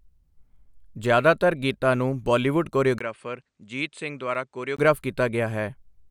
ਜ਼ਿਆਦਾਤਰ ਗੀਤਾਂ ਨੂੰ ਬਾਲੀਵੁੱਡ ਕੋਰੀਓਗ੍ਰਾਫਰ ਜੀਤ ਸਿੰਘ ਦੁਆਰਾ ਕੋਰੀਓਗ੍ਰਾਫ ਕੀਤਾ ਗਿਆ ਹੈ।